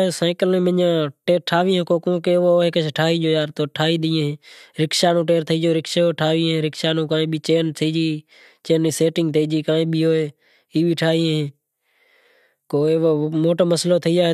آوے تو کہے یار ٹھائی ڈے تو ٹھائی ڈیاں۔ رکشا رو ٹائر تھے گیو تو رکشا رو ٹائر بھی ٹھائی ڈیاں، رکشا نو چین تھی گیو چین نی سیٹنگ تھئی گئی کائیں بھی ہوئے ایوی ٹھائی اے تو ایوو موٹو مسئلو تھئے